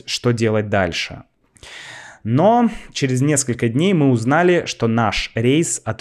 что делать дальше. Но через несколько дней мы узнали, что наш рейс